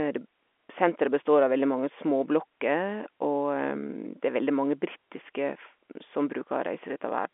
deb Senteret består av veldig mange småblokker, og det er veldig mange britiske f som bruker å reise dit og være